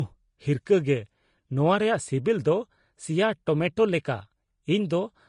! ᱦᱤᱨᱠᱷᱟᱹᱜᱮ ! ᱱᱚᱣᱟ ᱨᱮᱭᱟᱜ ᱥᱤᱵᱤᱞ ᱫᱚ ᱥᱤᱭᱟ ᱴᱚᱢᱮᱴᱳ ᱞᱮᱠᱟ, ᱤᱧ ᱫᱚ